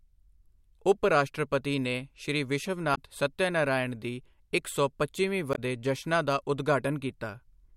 ਉਪ ਰਾਸ਼ਟਰਪਤੀ ਨੇ ਸ੍ਰੀ ਵਿਸ਼ਵਨਾਥ ਸੱਤਯਨਾਰਾਇਣ ਦੀ ਇੱਕ ਸੌ ਪੱਚੀਵੀਂ ਦੇ ਜਸ਼ਨਾਂ ਦਾ ਉਦਘਾਟਨ ਕੀਤਾ